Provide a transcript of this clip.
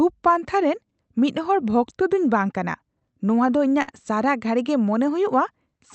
ᱯᱟᱱᱛᱷᱟ ᱨᱮᱱ ᱢᱤᱫ ᱦᱚᱲ ᱵᱷᱚᱠᱛᱚ ᱫᱩᱧ ᱵᱟᱝ ᱠᱟᱱᱟ ; ᱱᱚᱶᱟ ᱫᱚ ᱤᱧᱟᱹᱜ ᱥᱟᱨᱟ ᱜᱷᱟᱲᱤ ᱜᱮ ᱢᱚᱱᱮ ᱦᱩᱭᱩᱜᱼᱟ